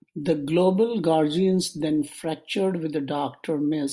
The Global Guardians then fractured with Doctor Mist